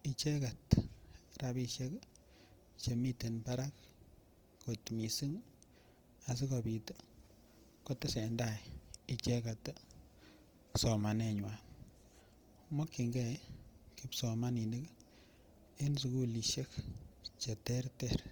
icheget rabishek ii che miten Barak kot missing asikopit ii kotesen tai icheget somanenywan. Mokyingee kipsomaninik ii en sukulishek che terter